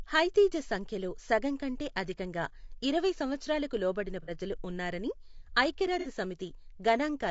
హైతీ జసంఖ్యలో సగంకంటే అధికంగా ఇరవై సంవత్సరాలకు లోబడిన ప్రజలు ఉన్నారని ఐఖ్యరాజ్యసమితి గణాంకాలు